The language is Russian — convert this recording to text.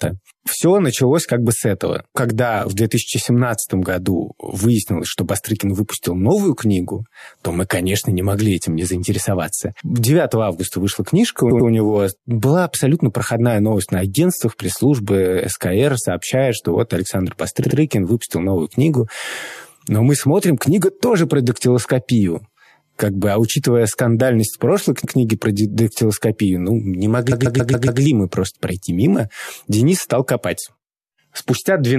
Все началось как бы с этого. Когда в 2017 году выяснилось, что Бастрыкин выпустил новую книгу, то мы, конечно, не могли этим не заинтересоваться. 9 августа вышла книжка у него. Была абсолютно проходная новость на агентствах, пресс-службы СКР сообщает, что вот Александр Бастрыкин выпустил новую книгу. Но мы смотрим, книга тоже про дактилоскопию. Как бы, а учитывая скандальность прошлой книги про дактилоскопию, ну, не могли мы просто пройти мимо, Денис стал копать. Спустя